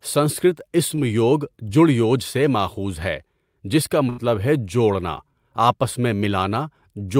سنسکرت اسم یوگ جڑ یوج سے ماخوذ ہے جس کا مطلب ہے 'جوڑنا، آپس میں ملانا،